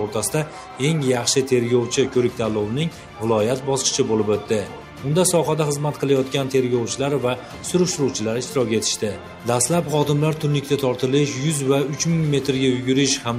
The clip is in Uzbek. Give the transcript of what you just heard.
o'rtasida eng yaxshi tergovchi ko'rik-tanlovining viloyat bosqichi bo'lib o'tdi. Unda sohada xizmat qilayotgan tergovchilar va surishtiruvchilar ishtirok etishdi. Dastlab xodimlar tunlikda tortilish, 100 va 3000 metrga yugurish hamda